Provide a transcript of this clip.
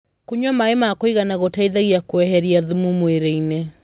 kũnyua maĩ ma kuigana gũteithagia kueherĩa thumu mwĩrĩ-ini